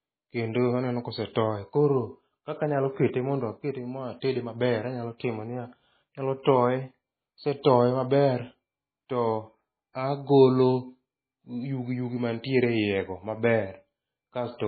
kendo aneno kosetoye .Koro kaka anyalo kete ma atede maber anyalo timo anyalo toye kasetoye maber to agolo yugiyugi mantiere e iye go kasto